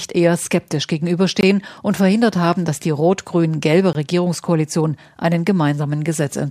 eher skeptisch gegenüberstehen und verhindert haben, dass die rot-grün-gelbe Regierungskoalition einen gemeinsamen Gesetzentwurf